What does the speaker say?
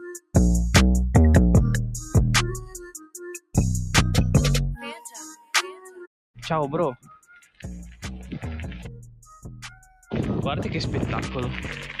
Ciao bro Guarda che spettacolo.